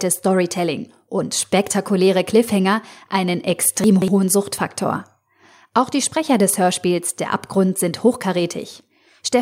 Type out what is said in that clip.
Storytelling und spektakuläre Cliffhanger einen extrem hohen Suchtfaktor. Auch die Sprecher des Hörspiels Der Abgrund sind hochkarätig.